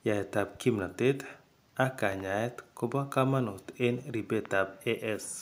yaetab kimnatet, ak kanyaayet koobo kaamanut en ripetab AS